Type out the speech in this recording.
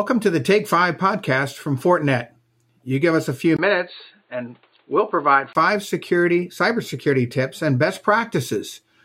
to the Take Five podcast from Fortinet. You give us a few minutes and we'll provide five security, cybersecurity tips and best practices